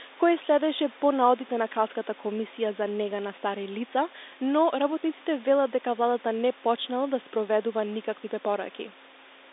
кое следеше по наодите на Кралската комисија за нега на стари лица, но работниците велат дека владата не почнала да спроведува никакви препораки.